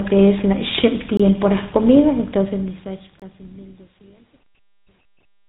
que es la ixib' tiempo reh comida entonces casi nisaach mil doscientos reh janaj